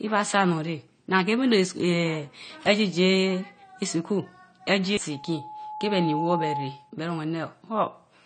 ibaa Sa onun neh inna even though is aceh atii Jie isutul, alie tsi itui keh behnii woo huh! owan wan beh reh, ben mun